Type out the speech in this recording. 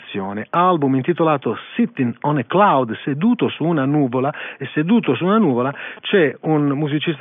album intitolato Sitting on a Cloud, seduto su una nuvola, e seduto su una nuvola c'è un musicista